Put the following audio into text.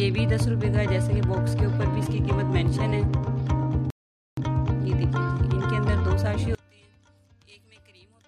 ये भी दस रुपये का जैसे कि बॉक्स के ऊपर भी इसकी कीमत मैंशन है ये देखिए इनके अंदर दो साशी होती हैं एक में क्रीम